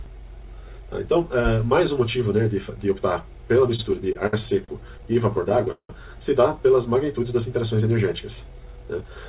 Tá, então, é, mais um motivo né, de, de optar pela mistura de ar seco e vapor d'água se dá pelas magnitudes das interações energéticas. Né?